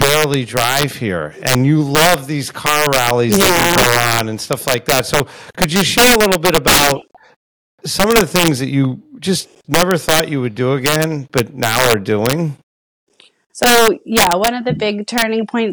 barely drive here. And you love these car rallies yeah. that you go on and stuff like that. So could you share a little bit about some of the things that you just never thought you would do again, but now are doing? So yeah, one of the big turning points